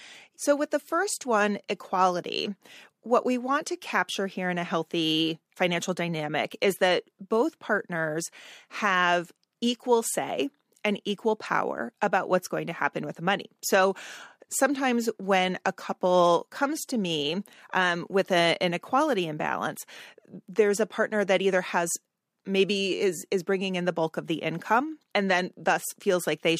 So, with the first one, equality, what we want to capture here in a healthy financial dynamic is that both partners have equal say and equal power about what's going to happen with the money. So, sometimes when a couple comes to me um, with a, an equality imbalance, there's a partner that either has maybe is is bringing in the bulk of the income and then thus feels like they